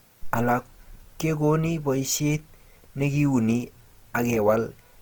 alak kegoni boishet negiuni agewal